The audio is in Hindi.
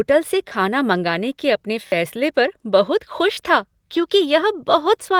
होटल से खाना मंगाने के अपने फैसले पर बहुत खुश था, क्योंकि यह बहुत